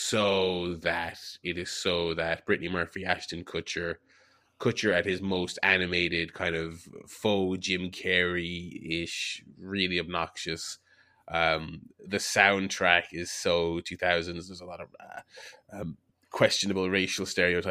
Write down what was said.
so that it is so that Brittany Murphy, Ashton Kutcher, Kutcher at his most animated kind of faux Jim Carrey ish, really obnoxious. Um, the soundtrack is so 2000s. There's a lot of uh, um, questionable racial stereotyping